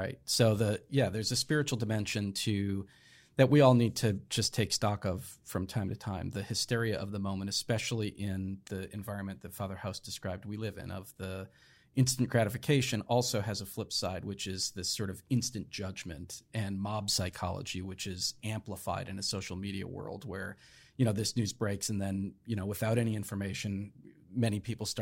right? So the yeah, there's a spiritual dimension to that we all need to just take stock of from time to time. The hysteria of the moment, especially in the environment that Father House described we live in of the instant gratification also has a flip side, which is this sort of instant judgment and mob psychology, which is amplified in a social media world where, you know, this news breaks and then, you know, without any information, many people start